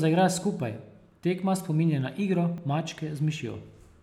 zaigra skupaj, tekma spominja na igro mačke z mišjo.